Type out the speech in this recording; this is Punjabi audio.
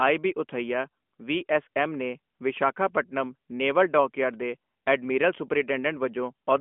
ਆਈ B Uthaiah, V S M ਨੇ ਵਿਸ਼ਾਖਾਪਟਨਮ ਨੇਵਲ ਡੌਕਯਾਰਡ ਦੇ ਐਡਮਿਰਲ ਸੁਪਰੀਟੈਂਡੈਂਟ ਵਜੋਂ ਅਹੁਦਾ